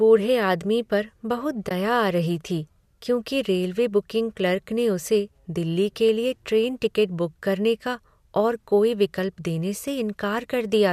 बूढ़े आदमी पर बहुत दया आ रही थी क्योंकि रेलवे बुकिंग क्लर्क ने उसे दिल्ली के लिए ट्रेन टिकट बुक करने का और कोई विकल्प देने से इनकार कर दिया